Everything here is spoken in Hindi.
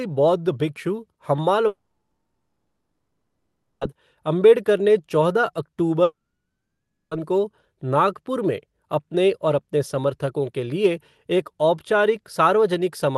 बौद्ध भिक्षु हम्मालवा बाद, अम्बेडकर ने चौदह अक्तूबर को नागपुर में अपने और अपने समर्थकों के लिए एक औपचारिक सार्वजनिक